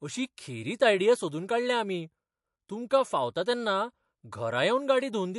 अशी खेरीत आयडिया सोदून काडल्या आमी. तुमकां फावता तेन्ना घरा येवन गाडी धुंवन